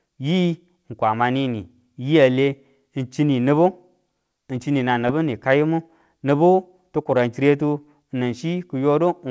Yi kwama nini yi ale ng chini nibu chini nau nibu ni kaimu, nibu tikurau chire tu kiyodu